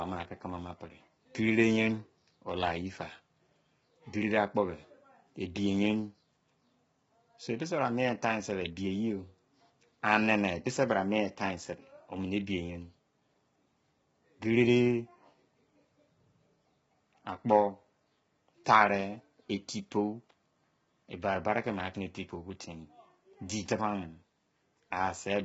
tana ke keme ina pene gerie ge yerin ola-ye-fa edi tsa ti po beh bi yerin seimo times ebi-yerin amene mi si bra mi e-times kpo emene ebi yarin gerere akpo tare eti bo bari-bani, di du ba mou asi